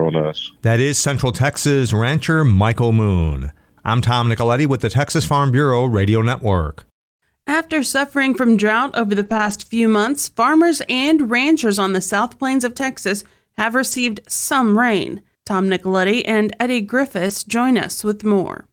on us. That is Central Texas rancher Michael Moon. I'm Tom Nicoletti with the Texas Farm Bureau Radio Network. After suffering from drought over the past few months, farmers and ranchers on the South Plains of Texas have received some rain. Tom Nicoletti and Eddie Griffiths join us with more.